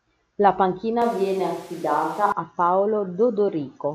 La panchina viene affidata a Paolo D'Odorico.